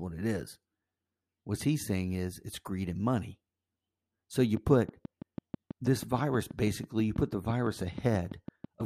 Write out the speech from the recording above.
what it is. What he's saying is it's greed and money. So you put this virus basically, you put the virus ahead of